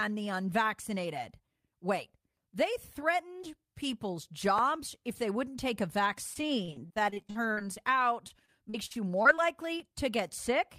the unvaccinated. Wait, they threatened people's jobs if they wouldn't take a vaccine that it turns out makes you more likely to get sick?